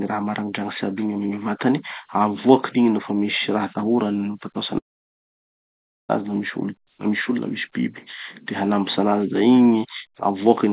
raha maragnidragnitsy aby igny amy gny vatany. Avoakiny igny nofa misy raha atahorany, mampatahotsy anazy na misy olo, na misy olo na misy biby te hanambotsy anazy. Da igny avoakiny